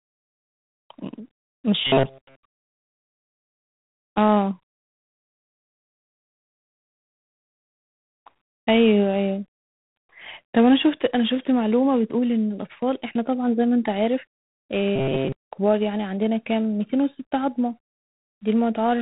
مش شرط اه ايوه ايوه طب انا شفت انا شفت معلومة بتقول ان الاطفال احنا طبعا زي ما انت عارف آه كبار يعني عندنا كام 206 عظمة دي المتعارف